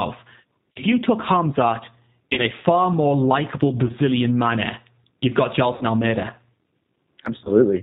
mouth. If you took Hamzat a far more likable Brazilian manner, you've got Jailton Almeida. Absolutely